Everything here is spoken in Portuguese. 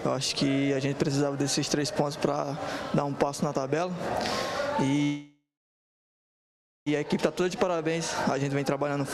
Eu acho que a gente precisava desses três pontos para dar um passo na tabela. E a equipe está toda de parabéns. A gente vem trabalhando